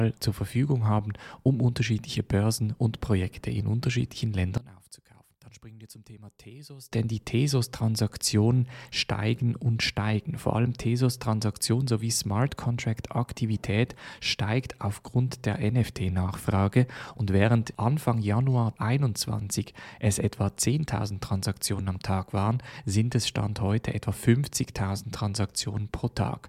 zur Verfügung haben, um unterschiedliche Börsen und Projekte in unterschiedlichen Ländern aufzukaufen. Dann springen wir zum Thema Tesos, denn die Tesos-Transaktionen steigen und steigen. Vor allem Tesos-Transaktionen sowie Smart Contract-Aktivität steigt aufgrund der NFT-Nachfrage und werden Während Anfang Januar 21 es etwa 10.000 Transaktionen am Tag waren, sind es Stand heute etwa 50.000 Transaktionen pro Tag.